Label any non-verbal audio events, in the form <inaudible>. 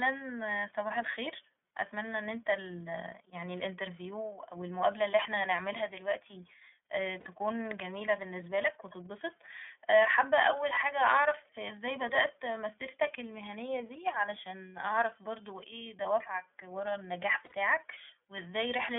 اهلا <hesitation> صباح الخير أتمنى إن انت ال <hesitation> يعني الانترفيو أو المقابلة اللي احنا هنعملها دلوقتي <hesitation> تكون جميلة باللنسبالك وتتبسط <hesitation> حابه أول حاجة أعرف ازاي بدأت مسيرتك المهنية دي علشان أعرف برضه ايه دوافعك ورا النجاح بتاعك واذاي رحلة